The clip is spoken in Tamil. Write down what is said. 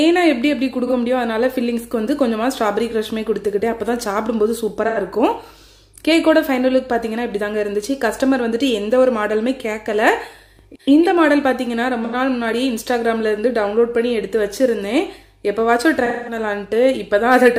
பிளெயினாக எப்படி எப்படி கொடுக்க முடியும் அதனால் ஃபில்லிங்ஸ்க்கு வந்து கொஞ்சமாக ஸ்ட்ராபெரி க்ரஷ்மே கொடுத்துக்கிட்டேன் அப்போ தான் சாப்பிடும்போது சூப்பராக இருக்கும் கேக்கோட ஃபைனல் லுக் பார்த்தீங்கன்னா இப்படி தாங்க இருந்துச்சு கஸ்டமர் வந்துட்டு எந்த ஒரு மாடலுமே கேட்கல இந்த மாடல் பார்த்தீங்கன்னா ரொம்ப நாள் முன்னாடி இருந்து டவுன்லோட் பண்ணி எடுத்து வச்சுருந்தேன் எப்போவாச்சும் ட்ரை பண்ணலான்ட்டு இப்போ தான் அதை